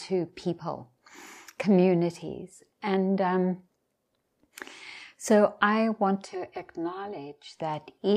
people, communities. And um, so I want to acknowledge that